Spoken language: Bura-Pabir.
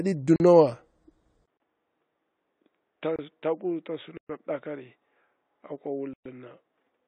aɗi dunawa taku tsa suna mdakori, akuwa wulirna,